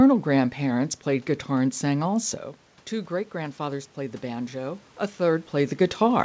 grandparents played guitar and sang also. Two great grandfathers played the banjo, a third played the guitar.